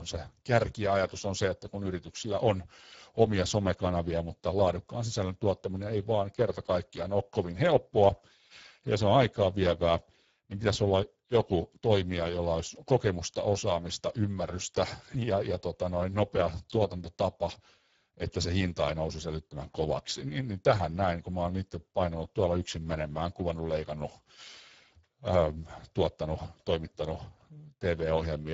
se ajatus on se, että kun yrityksillä on omia somekanavia, mutta laadukkaan sisällön tuottaminen ei vaan kerta kaikkiaan ole kovin helppoa ja se on aikaa vievää, niin pitäisi olla joku toimija, jolla olisi kokemusta, osaamista, ymmärrystä ja, ja tota noin nopea tuotantotapa, että se hinta ei nousi älyttömän kovaksi. Niin, niin tähän näin, kun mä oon itse painanut tuolla yksin menemään, kuvannut, leikannut ö, ähm, tuottanut, toimittanut TV-ohjelmia